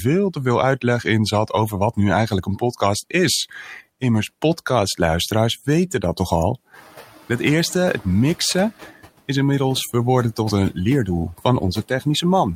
veel te veel uitleg in zat over wat nu eigenlijk een podcast is. Immers, podcastluisteraars weten dat toch al? Het eerste, het mixen, is inmiddels verworden tot een leerdoel van onze technische man.